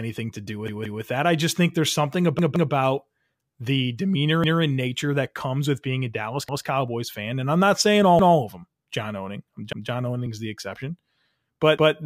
anything to do with that. I just think there's something about the demeanor and nature that comes with being a Dallas Cowboys fan. And I'm not saying all of them. John Owning, John Owning's the exception, but